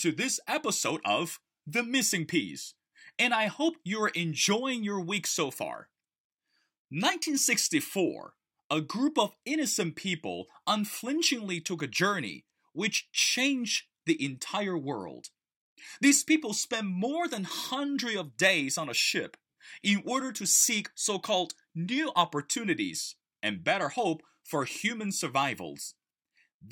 to this episode of The Missing Piece, and I hope you're enjoying your week so far. 1964, a group of innocent people unflinchingly took a journey which changed the entire world. These people spent more than 100 of days on a ship in order to seek so-called new opportunities and better hope for human survivals.